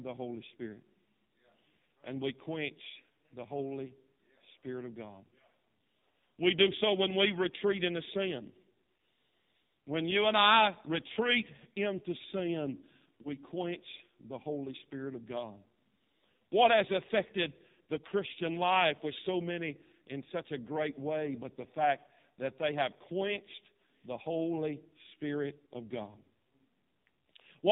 the Holy Spirit, and we quench the Holy Spirit of God. We do so when we retreat into sin. When you and I retreat into sin, we quench the Holy Spirit of God. What has affected the Christian life with so many in such a great way, but the fact that they have quenched the Holy Spirit of God.